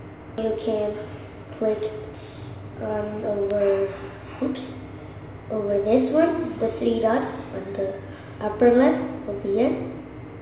you can click um, over, oops, over this one, the three dots on the upper left over here.